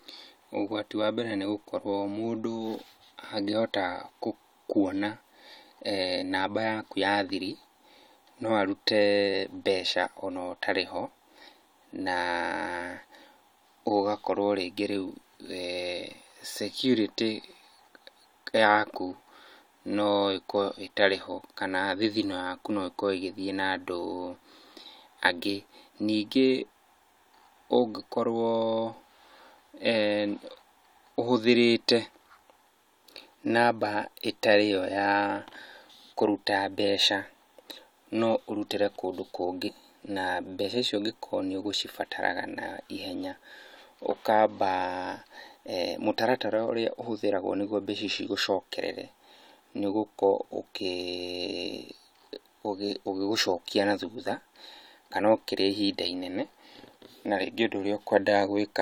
Ũgwati wa mbere nĩgũkorwo mũndũ angĩhota kuona namba yaku ya thiri no arute mbeca ona ũtarĩ ho. Na ũgakorwo rĩngĩ rĩu security yaku no ĩkorwo ĩtarĩ ho, kana thithino yaku no ĩkorwo ĩgĩthiĩ na andũ angĩ. Ningĩ ũngĩkorwo ũhũthĩrĩte namba ĩtarĩ yo ya kũruta mbeca, no ũrutĩre kũndũ kũngĩ na mbeca icio ũngĩkorwo nĩũkũcibataraga naihenya ũkamba mũtaratara ũrĩa ũhũthĩragwo nĩguo mbeca icio igũcokerere nĩgũkorwo ũkĩgũcokia na thutha kana ũkĩrĩa ihinda inene, na rĩngĩ ũndũ ũrĩa ũkwendaga gwĩka